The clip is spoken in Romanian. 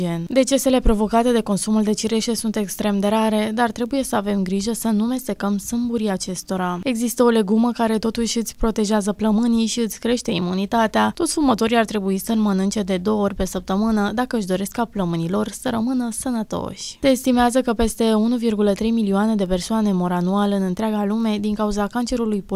Decesele provocate de consumul de cireșe sunt extrem de rare, dar trebuie să avem grijă să nu mestecăm sâmburii acestora. Există o legumă care totuși îți protejează plămânii săptămânii și îți crește imunitatea, toți fumătorii ar trebui să-l mănânce de două ori pe săptămână dacă își doresc ca plămânilor să rămână sănătoși. Se estimează că peste 1,3 milioane de persoane mor anual în întreaga lume din cauza cancerului